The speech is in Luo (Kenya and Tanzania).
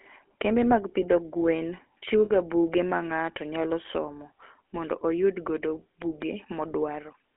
kembe mag pidho gwen chiwoga buge ma ng'ato nyalo somo mondo oyudgo buge modwaro.